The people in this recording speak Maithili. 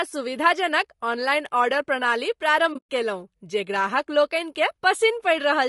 सुविधाजनक ऑनलाइन ऑर्डर प्रणाली प्रारम्भ कयलहुँ जे ग्राहक लोकनि केँ पसिन्न पड़ि रहल